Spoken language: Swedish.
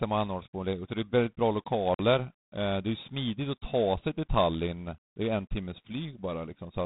SM och på så det är väldigt bra lokaler. Eh, det är smidigt att ta sig till Tallinn, det är en timmes flyg bara liksom, så